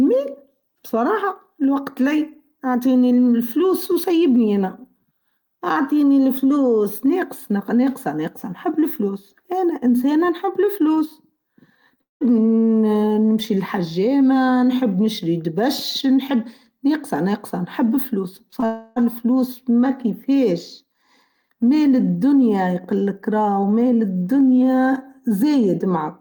المال بصراحه الوقت لايه عطيني الفلوس و سايبني أنا أعطيني الفلوس ناقصه ناقصه ناقصه نحب الفلوس أنا إنسانه نحب الفلوس نحب نشري الحجامه نحب نشري الدبش نحب ناقصه ناقصه نحب الفلوس بصراحه الفلوس ماكيفاش مال الدنيا للكرا و مال الدنيا زايد معك.